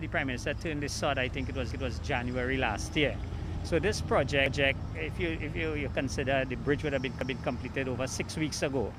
the Prime Minister turned this sod? I think it was January last year. So this project, if you, if you, you consider the bridge would have been completed over six weeks ago,